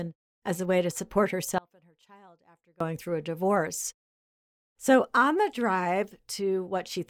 as a way to support herself going through a divorce. So on the drive to what she